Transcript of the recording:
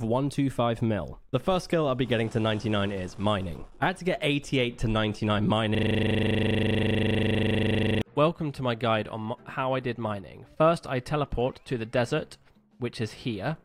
125 mil. The first skill I'll be getting to 99 is mining. I had to get 88 to 99 mining Welcome to my guide on how I did mining. First, I teleport to the desert, which is here,